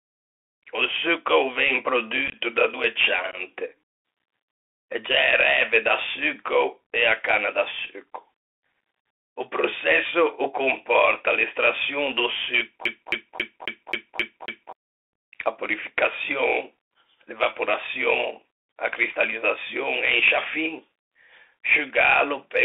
O succao o ven produto da doe ciante, e giæerave da succao e a canna da succao. O proçesso o compòrta l'estraçion do succo, a purificaçion, l'evaporaçion, a cristallizzaçion e in sciâ fin, sciugâlo pe